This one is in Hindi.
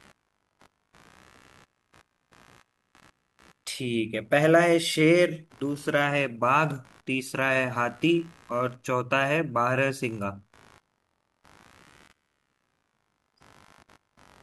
ठीक है पहला है शेर दूसरा है बाघ तीसरा है हाथी और चौथा है बारहसिंगा